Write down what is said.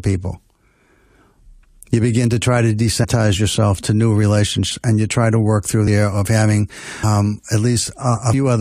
people you begin to try to desensitize yourself to new relationships and you try to work through idea of having um, at least a, a few other